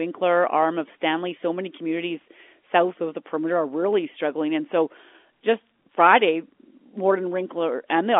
Winkler, RM of Stanley, so many communities south of the perimeter are really struggling. And so just Friday, Morden Winkler and the